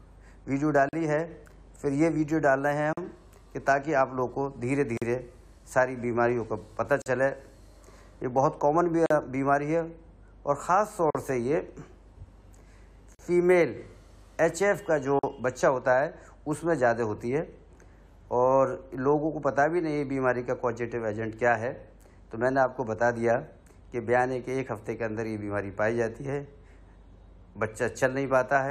video डाली है फिर ये वीडियो डाल रहे हैं हम कि ताकि आप लोग को धीरे धीरे सारी बीमारियों का पता चले ये बहुत कॉमन बीमारी है और ख़ास तौर से ये फीमेल एचएफ का जो बच्चा होता है उसमें ज़्यादा होती है और लोगों को पता भी नहीं बीमारी का कॉजिटिव एजेंट क्या है तो मैंने आपको बता दिया कि बयान के एक हफ़्ते के अंदर ये बीमारी पाई जाती है बच्चा चल नहीं पाता